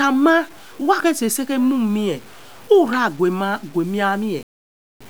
ama ukhaghesese emumie uraghue amie